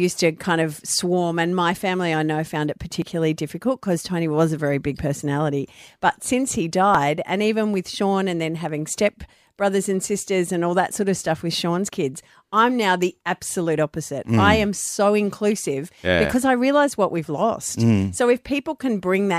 used to kind of swarm. And my family, I know, found it particularly difficult because Tony was a very big personality. But since he died, and even with Sean, and then having step brothers and sisters and all that sort of stuff with Sean's kids. I'm now the absolute opposite. Mm. I am so inclusive yeah. because I realize what we've lost. Mm. So if people can bring that